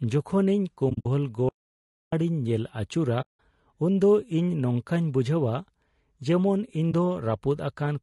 ᱡᱚᱠᱷᱚᱱ ᱤᱧ ᱠᱩᱢᱵᱷᱚᱞᱜᱚᱲ ᱤᱧ ᱧᱮᱞ ᱟᱹᱪᱩᱨᱟ ᱩᱱᱫᱚ ᱤᱧ ᱱᱚᱝᱠᱟᱧ ᱵᱩᱡᱷᱟᱹᱣᱟ ᱡᱮᱢᱚᱱ ᱤᱧᱫᱚ ᱨᱟᱹᱯᱩᱫ ᱟᱠᱟᱱ